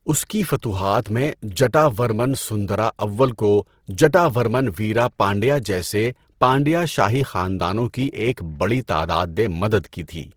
اس کی فتوحات میں، جٹا ورمن سندرا اول کو جٹا ورمن ویرا پانڈیا جیسے پانڈیا شاہی خاندانوں کی ایک بڑی تعداد نے مدد کی تھی۔